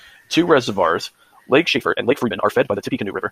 Two reservoirs, Lake Shafer and Lake Freeman, are fed by the Tippecanoe River.